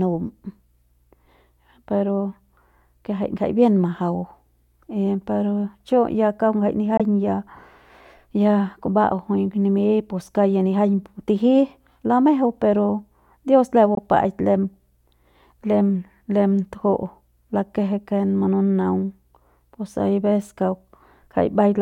tanum pero kiajai jai bien majau y pero chu' ngjai kauk ya nijiaiñ ya ya kumba'au jui nimiñ pus kauk ya nijiaiñ pus tiji lamejeu pero dios lem bupa'aik lem lem lem tuju'u lakeje ken mununaung pus aives kauk ngjai baik